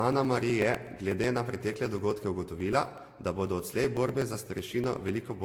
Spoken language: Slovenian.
Ana Mari je, glede na pretekle dogodke ugotovila, da bodo odslej borbe za starešino veliko